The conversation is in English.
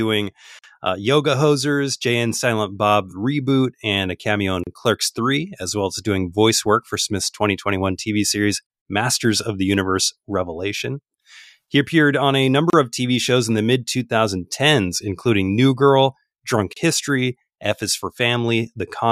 doing uh, Yoga Hosers, and Silent Bob Reboot, and a cameo in Clerks 3, as well as doing voice work for Smith's 2021 TV series Masters of the Universe Revelation. He appeared on a number of TV shows in the mid 2010s, including New Girl, Drunk History, F is for Family, The